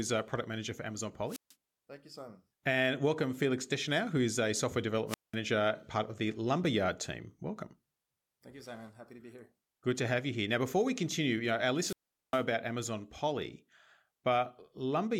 is a product manager for Amazon Polly. Thank you, Simon. And welcome Felix Deschanel, who is a software development manager, part of the Lumberyard team. Welcome. Thank you, Simon. Happy to be here. Good to have you here. Now, before we continue, you know, our about Amazon Polly, but